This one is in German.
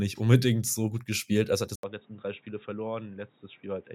nicht unbedingt so gut gespielt. Also hat es auch die letzten drei Spiele verloren. Letztes Spiel war halt